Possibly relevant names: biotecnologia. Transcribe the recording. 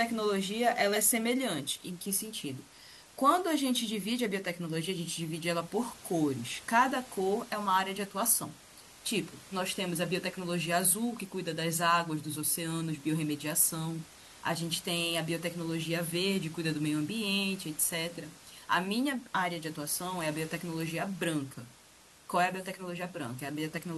biotecnologia, ela é semelhante. Em que sentido? Quando a gente divide a biotecnologia, a gente divide ela por cores. Cada cor é uma área de atuação. Tipo, nós temos a biotecnologia azul, que cuida das águas, dos oceanos, biorremediação. A gente tem a biotecnologia verde, cuida do meio ambiente, etc. A minha área de atuação é a biotecnologia branca. Qual é a biotecnologia branca? É a biotecnologia